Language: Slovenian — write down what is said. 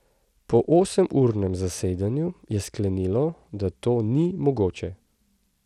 Po osemurnem zasedanju je sklenilo, da to ni mogoče.